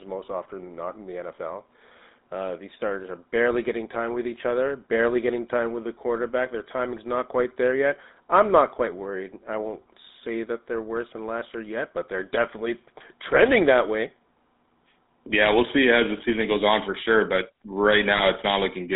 most often than not in the NFL. Uh, these starters are barely getting time with each other, barely getting time with the quarterback. Their timing's not quite there yet. I'm not quite worried. I won't say that they're worse than last year yet, but they're definitely trending that way. Yeah, we'll see as the season goes on for sure. But right now, it's not looking